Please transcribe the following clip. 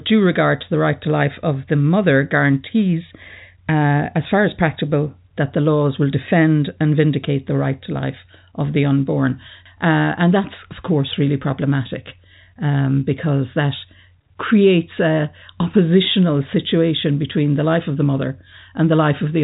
due regard to the right to life of the mother, guarantees, uh, as far as practicable, that the laws will defend and vindicate the right to life of the unborn. Uh, and that's, of course, really problematic um, because that creates a oppositional situation between the life of the mother and the life of the